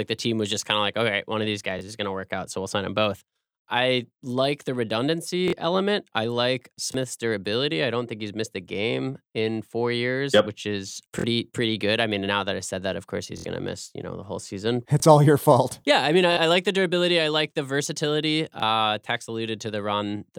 like the team was just kind of like, okay, one of these guys is going to work out, so we'll sign them both. I like the redundancy element. I like Smith's durability. I don't think he's missed a game in four years, yep. which is pretty pretty good. I mean, now that I said that, of course he's going to miss you know the whole season. It's all your fault. Yeah, I mean, I, I like the durability. I like the versatility. Uh, Tex alluded to the run the